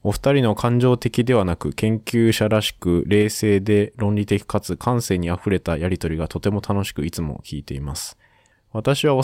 お二人の感情的ではなく研究者らしく冷静で論理的かつ感性に溢れたやりとりがとても楽しくいつも聞いています。私は